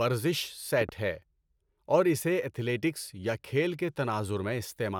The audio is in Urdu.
'ورزش سیٹ' ہے اور اسے ایتھلیٹکس یا کھیل کے تناظر میں استعمال